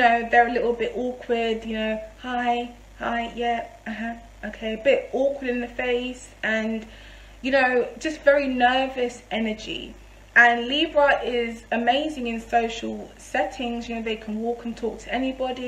know, they're a little bit awkward, you know, hi, hi, yeah, uh-huh, okay, a bit awkward in the face and, you know, just very nervous energy. And Libra is amazing in social settings. You know, they can walk and talk to anybody.